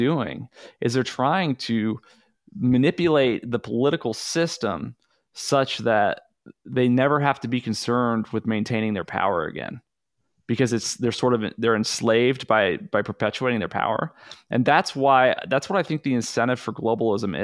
doing is they're trying to manipulate the political system such that they never have to be concerned with maintaining their power again because it's they're sort of they're enslaved by by perpetuating their power and that's why that's what i think the incentive for globalism